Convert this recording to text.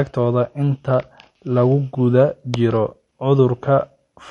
lacagtoda inta lagu guda jiro cudurka